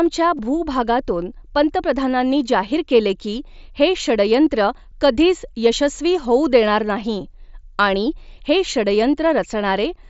भूभागातून पंतप्रधानांनी जाहीर केले की, हे षडयंत्र कधीच यशस्वी होऊ देणार नाही आणि हे षडयंत्र रचणारे